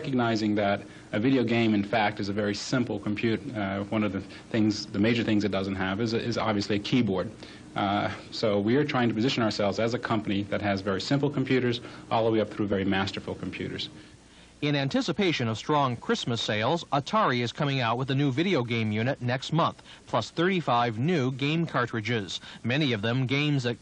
recognizing that a video game, in fact, is a very simple computer. Uh, one of the things, the major things it doesn't have is, is obviously a keyboard. Uh, so we are trying to position ourselves as a company that has very simple computers all the way up through very masterful computers. In anticipation of strong Christmas sales, Atari is coming out with a new video game unit next month, plus 35 new game cartridges, many of them games that